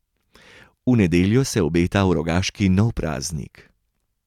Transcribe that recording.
V nedeljo se obeta v Rogaški nov praznik.